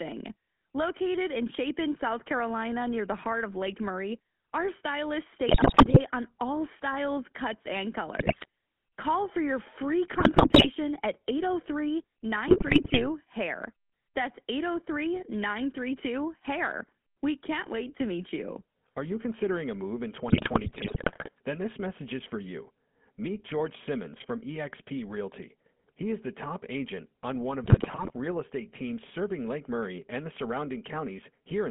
Located in Chapin, South Carolina, near the heart of Lake Murray, our stylists stay up to date on all styles, cuts, and colors. Call for your free consultation at 803 932 HAIR. That's 803 932 HAIR. We can't wait to meet you. Are you considering a move in 2022? Then this message is for you. Meet George Simmons from eXp Realty. He is the top agent on one of the top real estate teams serving Lake Murray and the surrounding counties here in